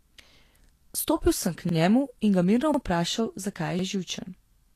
Stopil sem k njemu in ga mirno vprašal, zakaj je živčen.